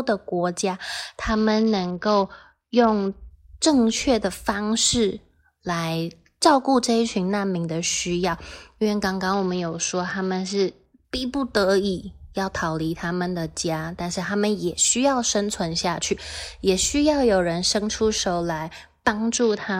的国家，他们能够用正确的方式来照顾这一群难民的需要，因为刚刚我们有说他们是逼不得已。要逃离他们的家，但是他们也需要生存下去，也需要有人伸出手来帮助他